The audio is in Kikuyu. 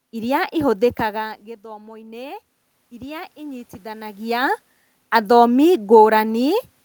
irĩa ihũthĩkaga gĩthomo-inĩ, irĩa inyitithanagia athomi ngũrani